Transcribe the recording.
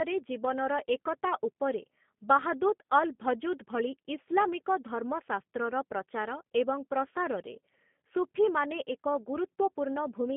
ଜୀବନର ଏକତା ଉପରେ ବାହାଦୂତ ଅଲ-ଭଜୁଦ ଭଳି ଇସଲାମିକ ଧର୍ମଶାସ୍ତ୍ରର ପ୍ରଚାର ଏବଂ ପ୍ରସାରରେ ସୁଫିମାନେ ଏକ ଗୁରୁତ୍ୱପୂର୍ଣ୍ଣ